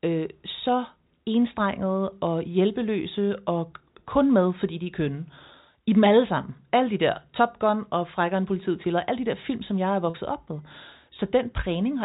øh, så enstrengede og hjælpeløse og kun med, fordi de er kønne. I dem alle sammen. Alle de der Top Gun og Frækkeren politiet til, og alle de der film, som jeg er vokset op med. Så den prægning har